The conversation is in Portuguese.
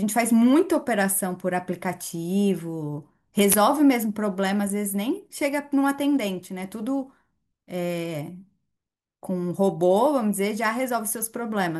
gente faz muita operação por aplicativo, resolve mesmo problema, às vezes nem chega num atendente, né? Tudo é, com um robô, vamos dizer, já resolve seus problemas,